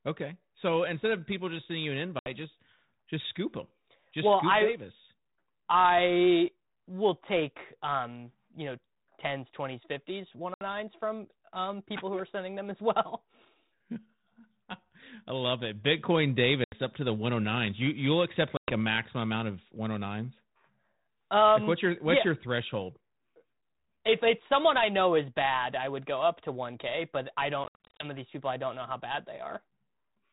Okay. So instead of people just sending you an invite, just just scoop them. Just well, scoop I, Davis. I will take, um, you know, 10s, 20s, 50s, 109s from um, people who are sending them as well. I love it. Bitcoin Davis up to the 109s. You you'll accept a maximum amount of 109s? Um, like what's your what's yeah. your threshold? If it's someone I know is bad, I would go up to 1K, but I don't. Some of these people, I don't know how bad they are.